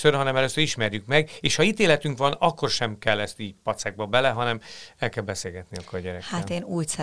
hanem először ismerjük meg, és ha ítéletünk van, akkor sem kell ezt így pacekba bele, hanem el kell beszélgetni akkor a gyerekkel. Hát én úgy